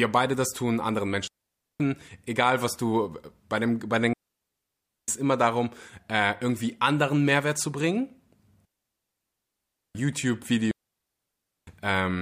wir beide das tun, anderen Menschen helfen. Egal was du, bei, dem, bei den es immer darum, äh, irgendwie anderen Mehrwert zu bringen. YouTube-Video ähm,